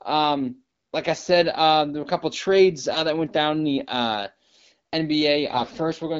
Um, like I said, um, there were a couple trades uh, that went down in the NBA. first, we're going